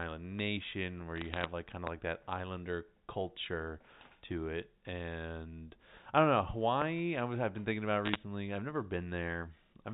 island nation where you have like kind of like that islander culture to it and i don't know hawaii I was, i've been thinking about recently i've never been there i've